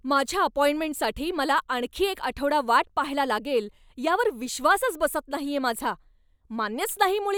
माझ्या अपॉइंटमेंटसाठी मला आणखी एक आठवडा वाट पाहायला लागेल यावर विश्वासच बसत नाहीये माझा. मान्यच नाही मुळी